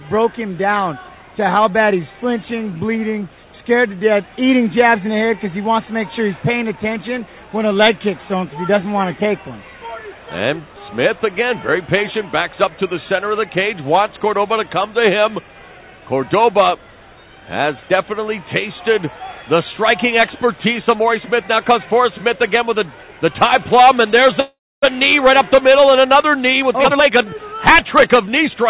broke him down to how bad he's flinching, bleeding, scared to death, eating jabs in the head because he wants to make sure he's paying attention when a leg kick's thrown because he doesn't want to take one. And Smith again, very patient, backs up to the center of the cage, wants Cordoba to come to him. Cordoba has definitely tasted the striking expertise of Maury Smith. Now comes Forrest Smith again with the the tie plum, and there's a knee right up the middle, and another knee with oh. the other leg. Hat trick of knee strikes